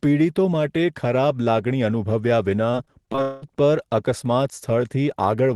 પીડિતો માટે ખરાબ લાગણી અનુભવ્યા વિના પર્વત પર અકસ્માત સ્થળથી આગળ